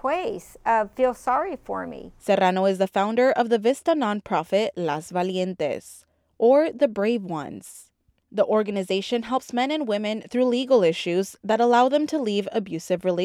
place of feel sorry for me. Serrano is the founder of the Vista nonprofit Las Valientes, or the Brave Ones. The organization helps men and women through legal issues that allow them to leave abusive